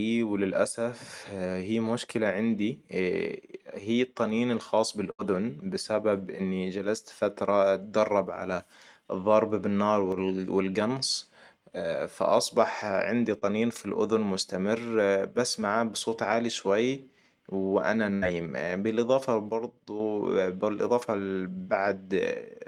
لي وللأسف هي مشكله عندي هي الطنين الخاص بلأذن بسبب إني جلست فتره أتدرب علي الضرب بالنار وال- والقمص فأصبح عندي طنين في الأذن مستمر بسمعه بصوت عالي شوي وانا نايم بالإضافه برضو بالإضافه بعد